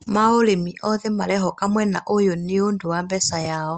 ma ũrĩmi othe marehoka mwena ũyũ nĩ ũndũ wa mbeca yao